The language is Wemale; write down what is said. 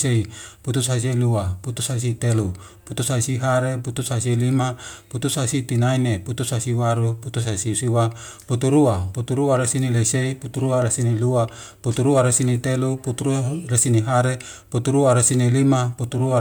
putusa aulua, putusa sitelu. putusa hare, putusa lima, putusa sitinaine, putusa siwaru, putusa sisiwa, puturua, puturua resinelesi, puturua resinelua, puturua resine telu, puturua resinehere, puturua resinelima, puturua